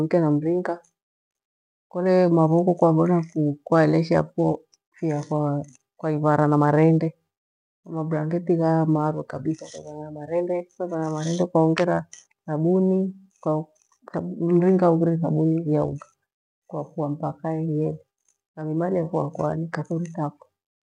kwavikia na mringa kole mavoko kwavoka ka kwaelesha to fiya kwaivara na marende, mabrangeti ghaya marwe kivaivara na marende, kuaongera thabuni mringa ungire, thabuni kwafua mpaka iele ukamimalia kwaanika thori tafo.